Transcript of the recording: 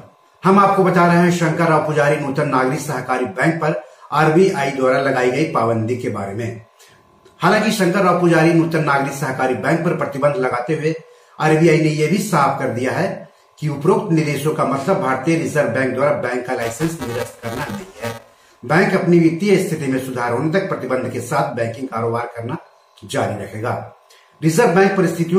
हम आपको बता रहे हैं शंकर राव पुजारी नूतन नागरिक सहकारी बैंक पर आरबीआई द्वारा लगाई गई पाबंदी के बारे में हालांकि शंकर राव पुजारी नूतन नागरिक सहकारी बैंक पर प्रतिबंध लगाते हुए आरबीआई ने यह भी साफ कर दिया है कि उपरोक्त निर्देशों का मतलब भारतीय रिजर्व बैंक द्वारा बैंक का लाइसेंस निरस्त करना नहीं है बैंक अपनी वित्तीय स्थिति में सुधार होने तक प्रतिबंध के साथ बैंकिंग कारोबार करना जारी रखेगा रिजर्व बैंक परिस्थितियों